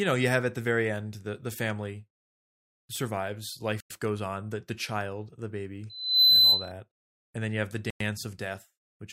know, you have at the very end the the family survives, life goes on, the the child, the baby, and all that, and then you have the dance of death, which